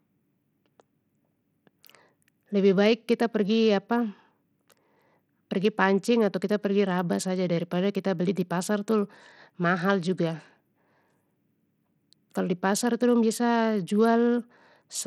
Lebih baik kita pergi apa, pergi pancing atau kita pergi rabah saja daripada kita beli di pasar tu mahal juga. Kalo di pasar itu dong biasa jual,